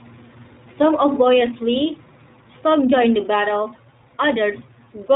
Some of the boyars flee; some join the battle, others